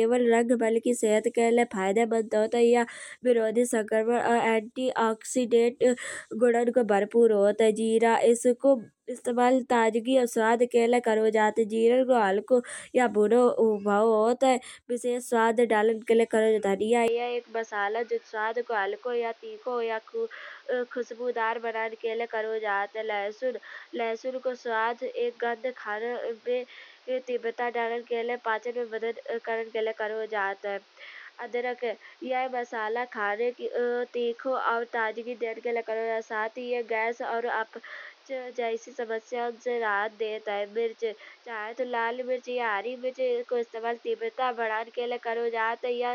केवल रंग। बल्कि सेहत के लाए फायदेमंद होत है। या विरोधी संक्रमण। और ऐंटिऑक्सिडेंट गुणन को भरपुर होत है। जीरा इसको इस्तेमाल ताजगी और स्वाद के लाए करो जात है। जीरा मा हल्को यो भुनो भाव होत है। विशेष स्वाद डालन के लाए करो। धनिया ये एक मसाला। जो स्वाद को हल्को या तीखन। और खूसबूदार बनान के लाए करो जात है। लहसून, लहसून को स्वाद एक गंध खाने में। तीव्रता डालन के लाए। पाचन मा मदद करन के लाए करो जात है। अदरक ये मसाला खाने को तीखन और ताजगी देन के लाए करो जात है। साथ ही ये गैस और अपच जैसी समस्या से राहत देत है। मिर्च, चाहे तो लाल मिर्च या हरी मिर्च। ईको इस्तेमाल तीव्रता बढ़न के लाए करो जात है। यो